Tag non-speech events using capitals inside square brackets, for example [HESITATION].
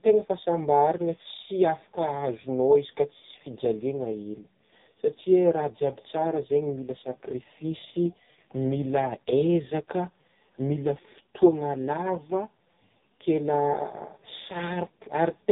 tegna fahasambaragna tsy afaka azognao izy ka tsisy fijaliagna hely satria raha jiaby tsara zegny mila sakrifisy mila ezaka mila fotoagna lava ke la [HESITATION] sarotro ary